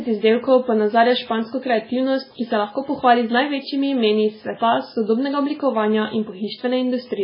izdelkov ponazarja špansko kreativnost, ki se lahko pohvali z največjimi imeni iz sveta sodobnega oblikovanja in pohištvene industrije.